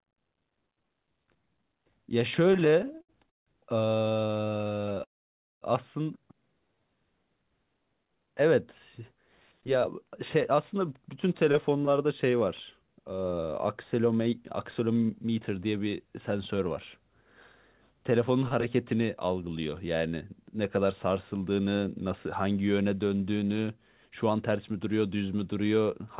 Ya şöyle eee aslında evet Ya şey aslında bütün telefonlarda şey var. Ee, akselome akselometer diye bir sensör var. Telefonun hareketini algılıyor. Yani ne kadar sarsıldığını, nasıl hangi yöne döndüğünü, şu an ters mi duruyor, düz mü duruyor,